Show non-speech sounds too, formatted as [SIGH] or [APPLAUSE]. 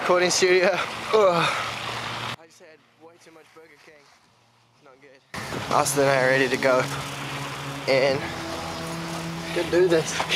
recording studio. Ugh. [SIGHS] I just had way too much Burger King. It's not good. Austin and I are ready to go. And to do this.